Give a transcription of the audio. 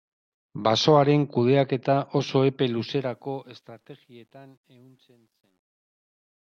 Basoaren kudeaketa oso epe luzerako estrategietan ehuntzen zen.